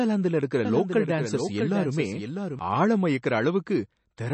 நாகாலாந்துல இருக்கற local dancers எல்லாருமே ஆள மயக்கற அளவுக்கு